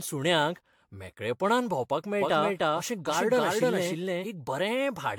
सुण्यांक मेकळेपणान भोंवपाक मेळटा अशें गार्डन आशिल्लें एक बरें